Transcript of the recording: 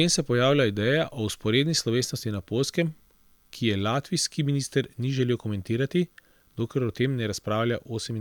tem se pojavlja ideja o vzporedni slovesnosti na Poljskem, ki je latvijski minister ni želel komentirati, dokler o tem ne razpravlja